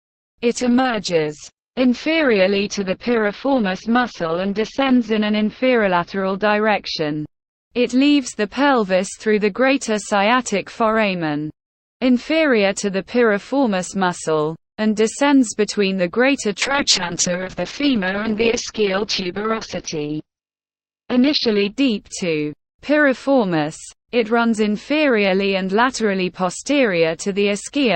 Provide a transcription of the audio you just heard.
It emerges inferiorly to the piriformis muscle and descends in an inferolateral direction. It leaves the pelvis through the greater sciatic foramen, inferior to the piriformis muscle, and descends between the greater trochanter of the femur and the ischial tuberosity. Initially deep to piriformis, it runs inferiorly and laterally posterior to the ischium,